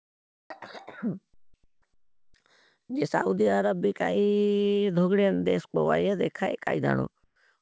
जिस साउधिया रभी काई धोगडियान देश को वाये, देखाये काई जानो।